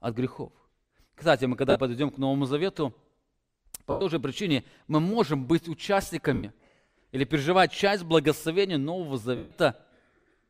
от грехов. Кстати, мы когда подойдем к Новому Завету, по той же причине мы можем быть участниками – или переживать часть благословения Нового Завета,